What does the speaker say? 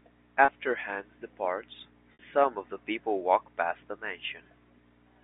After Hans departs, some of the people walk past the mansion.